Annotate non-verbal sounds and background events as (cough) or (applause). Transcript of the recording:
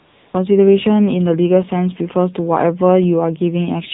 (noise) consideration in the legal sense refers to whatever you are giving in exchange